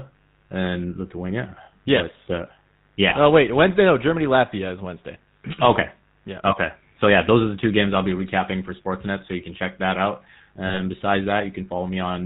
and Lithuania. Yes. But, uh, yeah. Oh wait, Wednesday? No, Germany Latvia is Wednesday. okay. Yeah. Okay. So yeah, those are the two games I'll be recapping for Sportsnet, so you can check that out. And besides that, you can follow me on